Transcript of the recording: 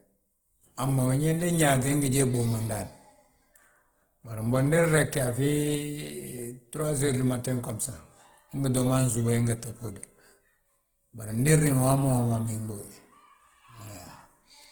Hamma wi, ñe ndi nyaat ingi je ɓuu mo ndaani. Bari ndi nrege a fii turwasor di maten gomusa, ingi too mo han súba ingetta ɓuu de. Bari ndi nriŋ mo hammu hammuyi inɓuuyi hee.